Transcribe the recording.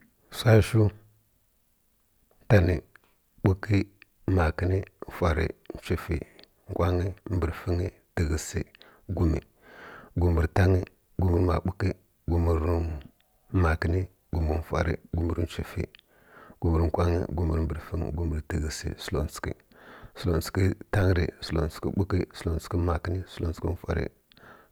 Wsa shiw tani bukə makəni fwari chwifi wkang brfang təghəs hwi ghm gumər tang gumər ma bukə gumər mukən gumər fwaɗ gumər chwif gumar wkang gumər brəfəng gumər rə təghəs səlotsukə səlotsu kə tang rə sək tsukə bukə səlotsukə makən səlotsukə fwar